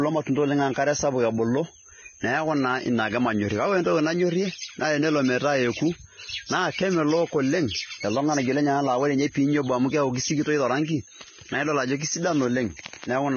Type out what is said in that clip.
kulo matunda oleng' enkare sapuk ebulu, neeku naa ina ake manyorie. Kake ore entoki nanyorie naa enelo metaa eeku naa kemelok oleng' lilo ng'anayio lenyenak enaa ore nye piinya obo amu keeku sikitoi to rangi, nae idol ajo kesidai oleng'. Neeku